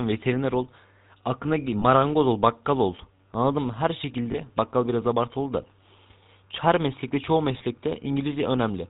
veteriner ol, aklına marangoz ol, bakkal ol. Anladın mı? Her şekilde bakkal biraz abartı oldu da. Her meslekte, çoğu meslekte İngilizce önemli.